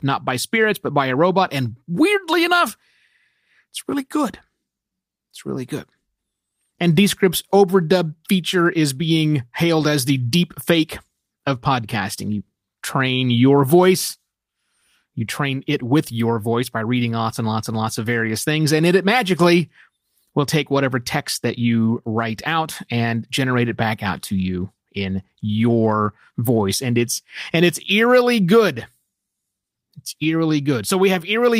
not by spirits, but by a robot. And weirdly enough, it's really good. It's really good. And Descript's overdub feature is being hailed as the deep fake of podcasting. You train your voice, you train it with your voice by reading lots and lots and lots of various things, and it, it magically will take whatever text that you write out and generate it back out to you in your voice and it's and it's eerily good it's eerily good so we have eerily